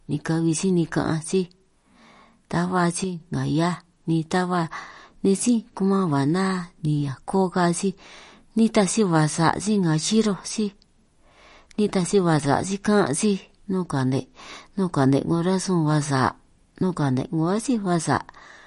ni kabi sij ni ka'anj sij ta ba sij nga hiaj ni ta ba nej síj kumán ba ná, ni ako ka sij nitaj si ba sa' sij nga xiroj sij nitaj si ba sa' sij sikan' sij, nun kane nun kane' 'ngo rasun ba sa' nun kane' 'ngo atsíj ba sa',